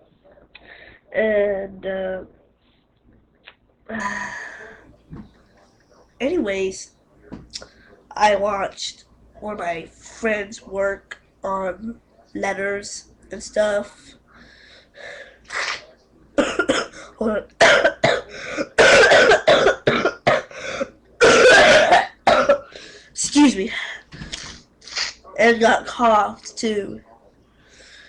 and uh, anyways i watched one of my friends work on letters and stuff excuse me and got coughed too